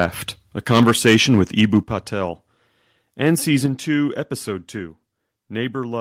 Craft, a conversation with Eboo Patel, and Season 2, Episode 2 Neighbor